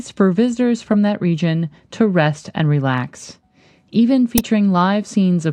for visitors from that region to rest and relax, even featuring live scenes of